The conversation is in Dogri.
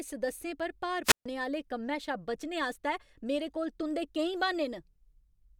सदस्यें पर भार पाने आह्‌ले कम्मै शा बचने आस्तै मेरे कोल तुं'दे केईं ब्हान्ने न।